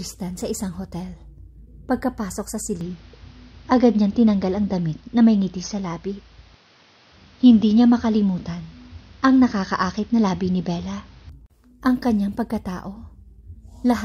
Tristan sa isang hotel. Pagkapasok sa silid, agad niyang tinanggal ang damit na may ngiti sa labi. Hindi niya makalimutan ang nakakaakit na labi ni Bella. Ang kanyang pagkatao, lahat